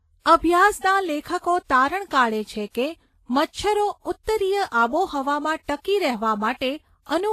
અભ્યાસના લેખકો તારણ કાઢે છે કે મચ્છરો ઉત્તરીય આબોહવામાં ટકી રહેવા માટે